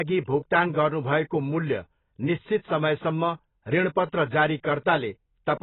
लागि भुक्तान गर्नुभएको मूल्य निश्चित समयसम्म ऋणपत्र जारीकर्ताले